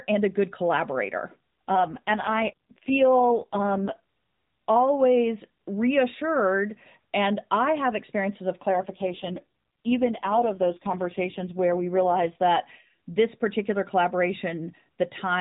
and a good collaborator. Um, and I feel um, always reassured, and I have experiences of clarification even out of those conversations where we realize that this particular collaboration, the time